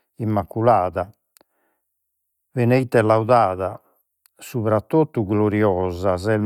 immaculada. Beneitta e laudada subra totus gloriosa, ses